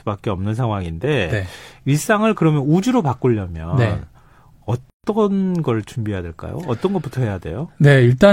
수밖에 없는 상황인데 네. 일상을 그러면 우주로 바꾸려면 네. 어떤 걸 준비해야 될까요? 어떤 것부터 해야 돼요? 네, 일단